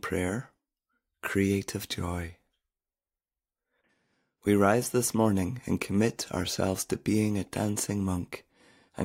Prayer Creative Joy. We rise this morning and commit ourselves to being a dancing monk and